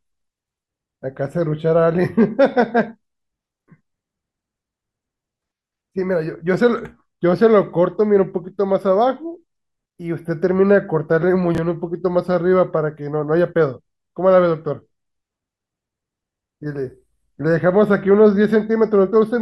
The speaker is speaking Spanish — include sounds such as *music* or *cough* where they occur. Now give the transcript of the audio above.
acá serruchar a alguien. *laughs* Sí, mira, yo, yo se lo, yo se lo corto, mira, un poquito más abajo y usted termina de cortarle el muñón un poquito más arriba para que no, no haya pedo. ¿Cómo la ve, doctor? Y le, le dejamos aquí unos 10 centímetros, doctor, usted